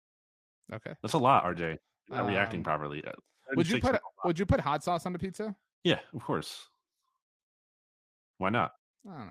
Okay, that's a lot, RJ. Not um, reacting properly. Uh, would you put Would you put hot sauce on the pizza? Yeah, of course. Why not? What